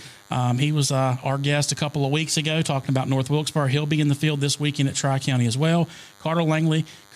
Um, he was uh, our guest a couple of weeks ago talking about North Wilkesboro. He'll be in the field this weekend at Tri County as well. Carter Langley,